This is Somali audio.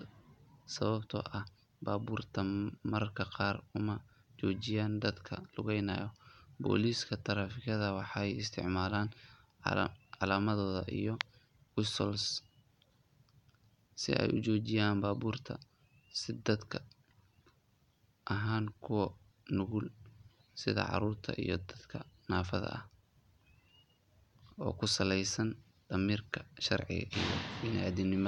bababto ah baburka mararka qar umajojiyan dadka lugeynaya, boliska trafikada waxay istacmalan calamadoda iyoh whisles si aay ujojiyan baburta si dadka ahan kuwa nugul sidha carurta iyo dadka nafada ah oku saleysan damirka sharciga binaadamnimada.